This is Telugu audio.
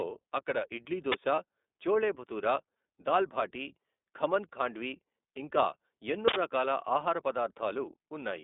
అక్కడ ఇడ్లీ దోశ, ఛోలే భతూరా, దాల్ బాటీ, ఖమన్ ఖాండ్వీ, ఇంకా ఎన్నో రకాల ఆహార పదార్థాలు ఉన్నాయి.